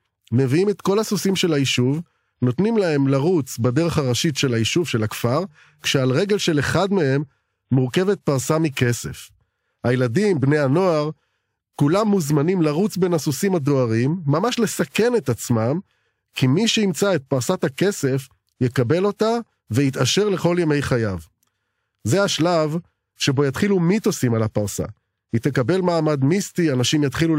מביאים את כל הסוסים של היישוב, נותנים להם לרוץ בדרך הראשית של היישוב, של הכפר, כשעל רגל של אחד מהם מורכבת פרסה מכסף. הילדים, בני הנוער, כולם מוזמנים לרוץ בין הסוסים הדוהרים, ממש לסכן את עצמם, כי מי שימצא את פרסת הכסף, יקבל אותה ויתעשר לכל ימי חייו. זה השלב שבו יתחילו מיתוסים על הפרסה. היא תקבל מעמד מיסטי, אנשים יתחילו